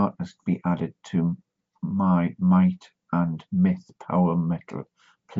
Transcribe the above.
artist be added to my Might and Myth Power Metal